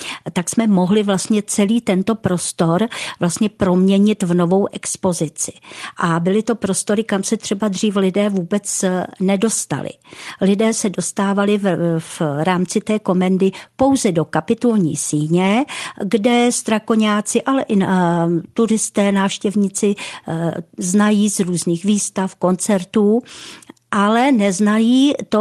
tak jsme mohli vlastně celý tento prostor vlastně proměnit v novou expozici. A byly to prostory, kam se třeba dřív lidé vůbec eh, nedostali. Lidé se dostávali v, v rámci té komendy pouze do kapitulní síně, kde strakoňáci, ale i na Ehm, turisté, návštěvníci eh, znají z různých výstav, koncertů ale neznají to